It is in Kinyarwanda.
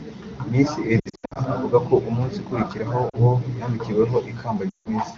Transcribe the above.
Miss Elsa avuga ko umunsi ukurikira uwo yambikiweho ikamba Miss